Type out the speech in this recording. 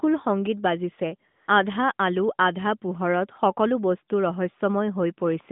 সংগীত বাজিছে আধা আলো আধা পোহৰত সকলো বস্তু ৰহস্যময় হৈ পৰিছে